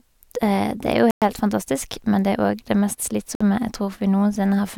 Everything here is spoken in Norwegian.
Det er jo helt fantastisk, men det er òg det mest slitsomme jeg tror vi noensinne har